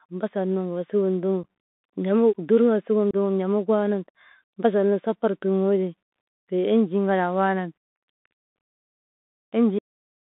basal nu wasigin ndogun n̰amugu, dur nu wasigin ndoŋun, n̰amuk waanan basal nu safar turŋoo tiŋ wey enjii ŋalaa waanan